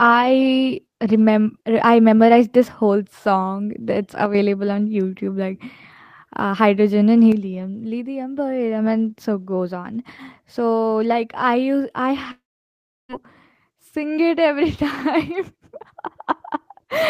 i remember i memorized this whole song that's available on youtube like uh, hydrogen and helium lithium beryllium and so goes on so like i use i had sing it every time